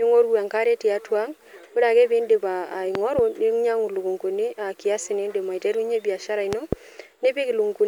ning'oru enkare tiatua ang ore ake pindip uh aing'oru ning'oru ninyiang'u ilukunguni aa kiasi nindim aiterunyie biashara ino nipik ilukunguni